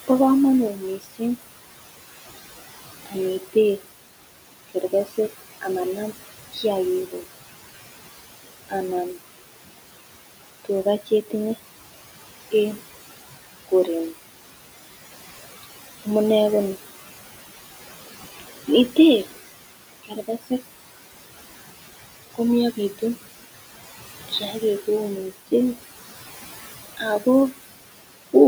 Bo komonut missing aniter kerpesik amanam kiyagik kuk anan tugaa chetinye en korengung amunee ko nii niter kerpesik komiokitun kiyagik kuk missing ako